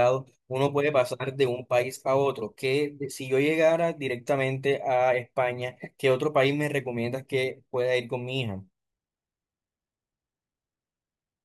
uno puede pasar de un país a otro. Que si yo llegara directamente a España, ¿qué otro país me recomiendas que pueda ir con mi hija?